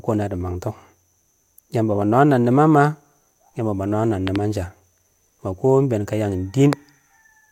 kwən dɪ mangtɔ yamba ba nwam-nwam nimamə, yəmbə ba nwə-nwə nɪmənshə mə kɔɔm ɪng bɛɛn kə yəng dɪɪn